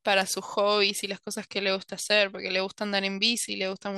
para sus hobbies y las cosas que le gusta hacer, porque le gusta andar en bici, le gusta